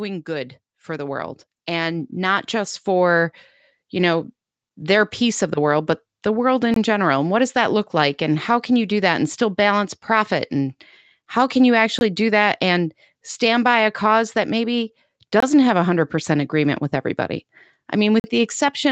doing good for the world and not just for, you know, their piece of the world, but the world in general. And what does that look like? And how can you do that and still balance profit? And how can you actually do that and stand by a cause that maybe doesn't have 100% agreement with everybody. I mean, with the exception